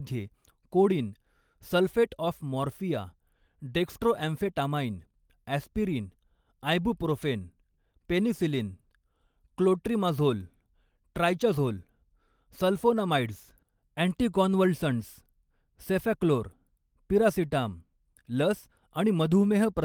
codeine, sulphate of morphia, dextroamphetamine, aspirin, ibuprofen, penicillin, clotrimazole, ट्रायचाझोल, sulphonamides, anticonvulsants, cefaclor, piracetam, लस आणि मधुमेह